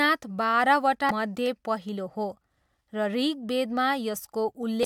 बाह्रवटा ज्योतिर्लिङ्गमध्ये पहिलो हो, र ऋग्वेदमा यसको उल्लेख पाइन्छ।